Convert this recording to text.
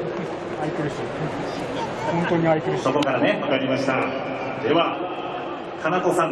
愛くるしい本当に愛くるしいそこからね分かりましたではかなとさん